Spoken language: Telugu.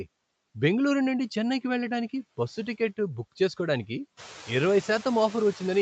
బెంగుళూరు నుండి చెన్నైకి వెళ్ళడానికి బస్సు టిక్కెట్ బుక్ చేసుకోడానికి ఇరవై శాతం ఆఫర్ వచ్చిందని